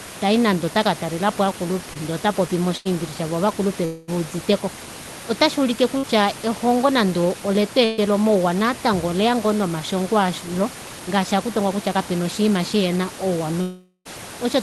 tayi nande otaka talelapo aakulupe ndee otapopi moshingilisha voo ovakulupe kaveuditeko otashuulike kutya elongo nande letweetela omauwa natango oleya ngoo nomashongo alo ngaashi hakutongwa kutya kapena oshinima shihena ouwa osho